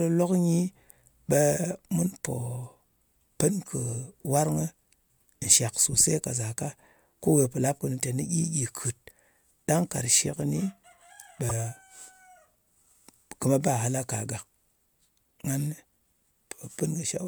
lòk-lok nyi, ɓe mun pò pɨn kɨ warngɨ nshàk sòsey ka zàka. Ko we pò lap kɨnɨ teni gyi, gyɨ kɨt. Ɗang karshe kɨni ɓe kɨ me ba halaka gàk. Ngan pò pɨn kɨ shwara